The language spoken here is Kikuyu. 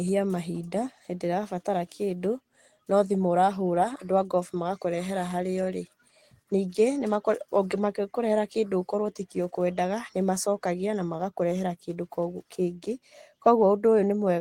mahinda hĩndĩ ĩrĩa ndĩrabatara kĩndũ, no thimũ ũrahora, andũ a Glovo magakũrehera harĩa ũrĩ. Ningĩ mangĩkũrehera kĩndũ okorwo tikio ukwendaga nĩ macokagia, na magakũrehera kĩndũ kĩngĩ, koguo ũndũ ũyũ nĩ mwega